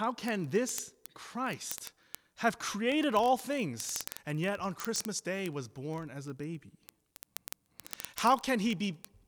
how can this Christ have created all things, and yet on Christmas Day was born as a baby? How can he be